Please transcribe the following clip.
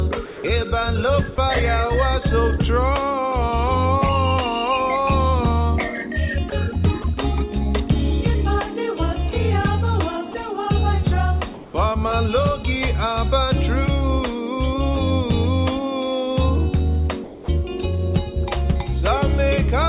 Eben look fire was so strong. Mama logi aba true.